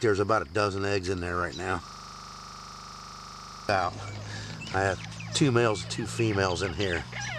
there's about a dozen eggs in there right now. out. I have two males and two females in here.